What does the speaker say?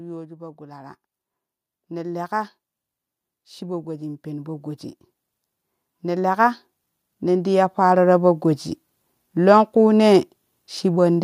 yoju po gutara ne loƙa chiɓo gojin penpo goji ne leƙa nenti ya para rapo goji lonkune chiɓonti